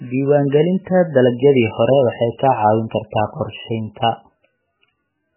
Diiwaangelinta dalagyadii hore waxay kaa caawin kartaa qorsheynta.